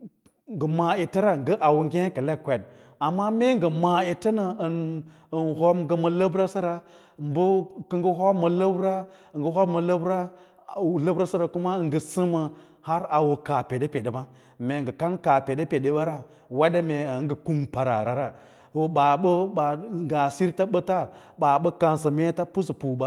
nga maa ete ra auwe ngekelek, amma mee nga maâ ete nəən hob nga ma twelve bra səra u kə ngan hob ma hob ma labra a nga hob ma labra aawo labra sara kuma ka nga sama har awo kaa pedepedeɓa, mee nga kan kaa pede pede ba ra weda mee nga kung paraara ra baa nga sirtsibəts bəs iɓa kan sa meets pusapu ba